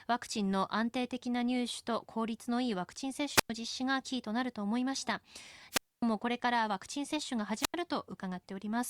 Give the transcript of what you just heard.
ワクチンの安定的な入手と効率のいいワクチン接種の実施がキーとなると思いました。もこれからワクチン接種が始ると伺っておりま